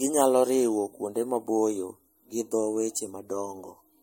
Ginyalo riwo kuonde maboyo gi dho wedhe madongo.